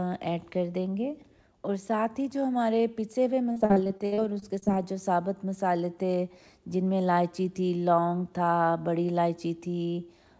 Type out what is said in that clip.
add कर देंगे और साथ ही जो हमारे पिसे हुए मसाले थे और उसके साथ जो साबत मसाले थे जिनमें इलायची थी लौंग था बड़ी इलायची थी